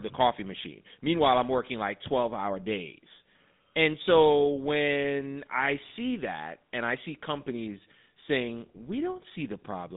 the coffee machine. Meanwhile, I'm working like 12-hour days. And so when I see that and I see companies saying, "We don't see the problem,"